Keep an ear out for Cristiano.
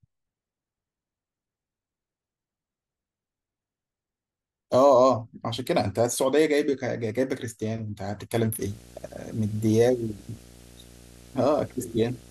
اه اه عشان كده انت السعوديه جايبه جايبه كريستيانو انت هتتكلم في ايه؟ آه، من دياو اه كريستيانو